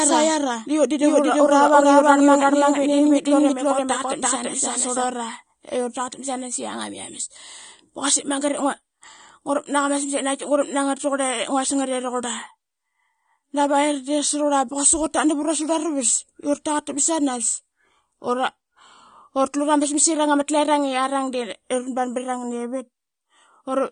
sai ara deut dedip ura vang i urarmangat nevit de nani ngitlar i meka ura taqatakmat sanas i qasa qurora i ratagatak mat sanas i yanga aama yames ba quasik mangat ip ngua rakmat nama smas ip naqaitika ngurakmat nangat tuqura ip ngua sangat i ruqura. Dap i yara de ruqura ba qasa quasik atat navora slura rlavas i ura taqatakmat sanas ura hurama smas i rang ama. Herang i yarang de uranban brirang nevit ura